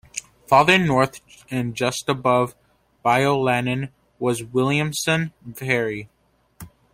Farther north, and just above Bayou Lanan, was Williamson Ferry.